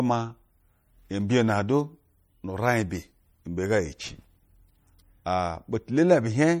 maa yo mbiyono a-j du nu-uraij bey. Nu numbe ga ye ci. Aa butu elele bi hiek